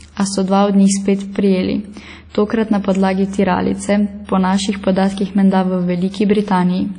A so dva od njih spet prijeli, tokrat na podlagi tiralice, po naših podatkih menda v Veliki Britaniji.